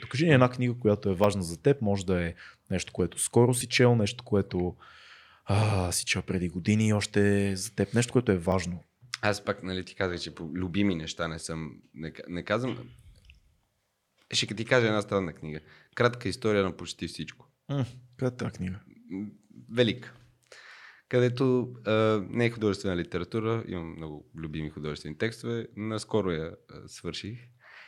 Кажи ни една книга, която е важна за теб. Може да е нещо, което скоро си чел, нещо, което а, си чел преди години и още е за теб. Нещо, което е важно. Аз пак, нали, ти казах, че по любими неща не съм. Не, не казвам. Ще ти кажа една странна книга. Кратка история на почти всичко. М, каква е тази книга? Велика където а, не е художествена литература, имам много любими художествени текстове, наскоро я а, свърших